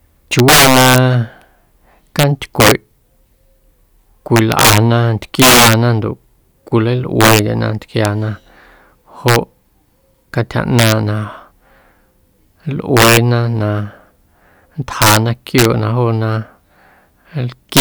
Chiuuwaa na cantycweꞌ cwilꞌana ntquiaana ndoꞌ cwilalꞌueeꞌndyena ntquiaana joꞌ cantyja ꞌnaaⁿꞌ na nlꞌueena na nntjaana quiooꞌ na joona